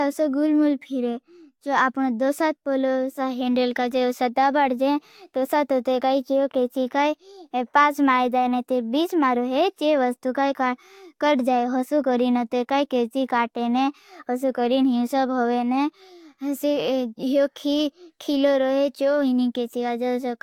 असो गुल्मुल फिरे चो। आपनो दो साथ पोलो असा हेंडल का जए। असा दबड़ जे तो साथ अते काई चो केचि काई पास माई जाए। ते बीच मा रहे चे वस्तु काई काई कट जाए। हसु करिन अते काई केचि काटे ने हसु। करिन ही सब होगे ने हसु यो खिलो रहे चो इनी। केचि काई जाए असा